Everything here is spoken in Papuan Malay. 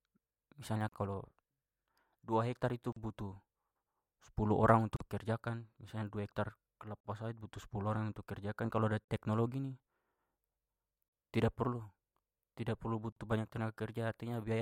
Misalnya kalo dua hektar itu butuh sepuluh orang untuk kerjakan, misalnya dua hektar kelapa sawit butuh sepuluh orang untuk kerjakan, kalo ada teknologi ni tidak perlu- tidak perlu butuh banyak tenaga kerja, artinya biaya